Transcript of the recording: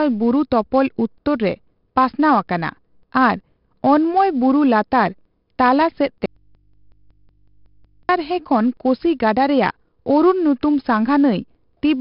ᱵᱩᱨᱩᱛᱚᱯᱚᱞ ᱩᱛᱛᱚᱨ ᱨᱮ ᱯᱟᱥᱱᱟᱣ ᱟᱠᱟᱱᱟ ᱟᱨ ᱚᱜᱢᱭᱚ ᱵᱩᱨᱩ ᱞᱟᱛᱟᱨ ᱛᱟᱞᱟ ᱥᱮᱫ ᱛᱮ ᱥᱟᱪᱟᱨᱦᱮᱸ ᱠᱷᱚᱱ ᱠᱚᱥᱤ ᱜᱟᱰᱟ ᱨᱮᱭᱟᱜ ᱚᱨᱩᱱ ᱧᱩᱛᱩᱢ ᱥᱟᱸᱜᱷᱟ ᱱᱟᱹᱭ